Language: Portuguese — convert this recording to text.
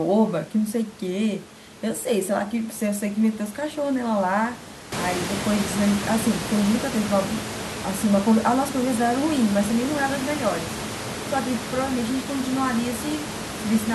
boba, que não sei o quê. Eu sei, sei lá que eu sei que meteu os cachorros nela lá. Aí depois disso, né, assim, porque a gente nunca teve uma, assim, uma, convi- a nossa conversa era ruim, mas também não era das melhores. Só que provavelmente a gente continuaria se se visse